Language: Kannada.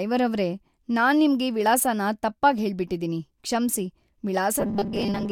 ಡ್ರೈವರ್ ಅವ್ರೇ! ನಾನ್ ನಿಮ್ಗೆ ವಿಳಾಸನ ತಪ್ಪಾಗ್‌ ಹೇಳ್ಬಿಟಿದೀನಿ, ಕ್ಷಮ್ಸಿ. ವಿಳಾಸದ್ ಬಗ್ಗೆ ನಂಗೆ